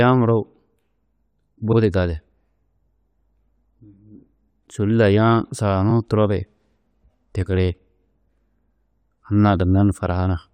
muro budi gali, sôlli laya-ã sagahunu hu turo di tigiri, anna-ã gunnan farhana.